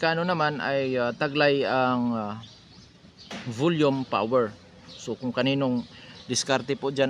Mexicano naman ay uh, taglay ang uh, volume power. So kung kaninong diskarte po dyan